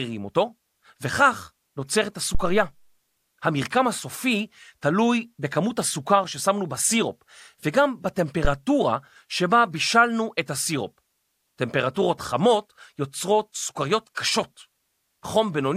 אותו, וכך נוצרת הסוכריה. המרקם הסופי תלוי בכמות הסוכר ששמנו בסירופ, וגם בטמפרטורה שבה בישלנו את הסירופ. טמפרטורות חמות יוצרות סוכריות קשות. חום בינוני,